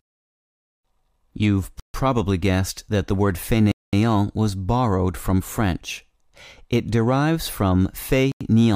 You've probably guessed that the word fainéant was borrowed from French. It derives from fait